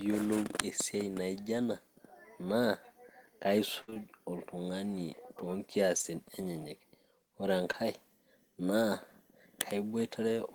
piiyiolou esiai naijo ena naa kaisuj oltung'ani toonkiasin enyeyek ore enkay naa kaiboitare